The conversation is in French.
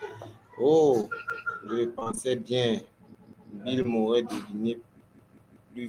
Oh ! je le pensais bien, Bill m'aurait deviné plus